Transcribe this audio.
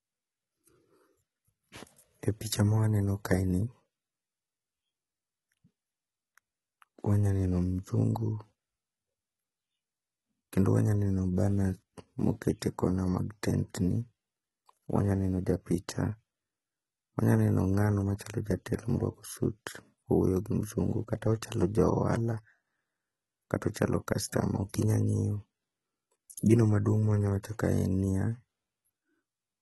E picha mwaneno kae ni, wanya neno mzungu kendo wanya neno banner moket e kona mag tent ni. Wanya neno ja picha, wanya neno ng'ano machalo jatelo morwako sut owuoyo gi msungu kata ochalo ja ohala kata ochalo kastama okinya ng'eyo. Gino maduong' mwanya wacho ka en niya,